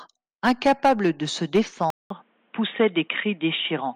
incapable de se défendre, poussait des cris déchirants.